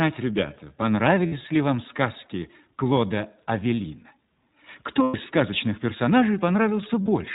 ребята, понравились ли вам сказки Клода Авелина? Кто из сказочных персонажей понравился больше